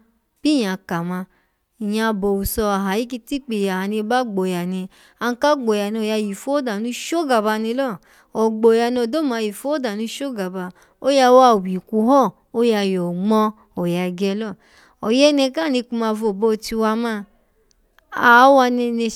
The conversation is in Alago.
pin ya ka ina nyya bo owuso ahayi kitikpi aha ni ba gboya ni anka gboya ni oya yifu ya danu shogaba ni lo ogboya no do moya yifu ho ya danu shogaba, oya wa wikwu ho, oya yo ngmo oya gye lo oyene ka ni kuma vo bauchi wa man, awa neneshi,